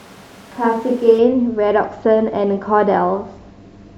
Cartigain Redoxon and Kordel's